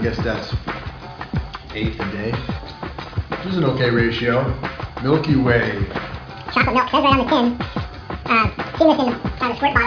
guess that's eight a day, which is an okay ratio. Milky Way. Chocolate milk says right on the tin. Uh, seen this in kind